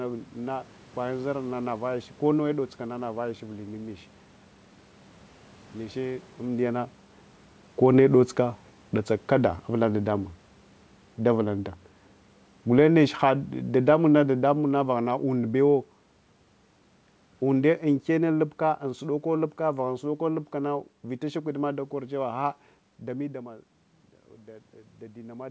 nah kwayan dzarrana na vayache konnuwe datslrans na vayache uvulinun neche neche amdiyana konne dotsuka datsa kadda uvula ɗaɗamung davulanae sguleng nech had ɗaɗamung na dadamung navaghana und bewo unde unksenne lupka unsudoko lupka vaghun sudoko lupicne vita shakwidma dakor chewa gha dami dama dadin nama dami